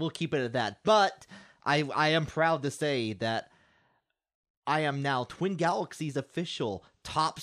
we'll keep it at that. But I I am proud to say that I am now Twin Galaxies' official top